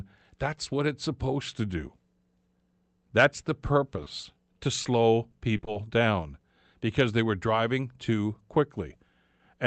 that's what it's supposed to do. That's the purpose to slow people down because they were driving too quickly.